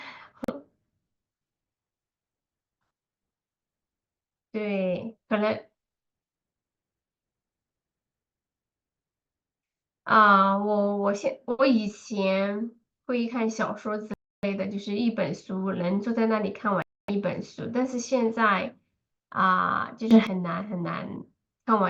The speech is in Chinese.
对，可能。啊，我我现我以前会看小说之类的，就是一本书能坐在那里看完一本书，但是现在啊，就是很难很难看完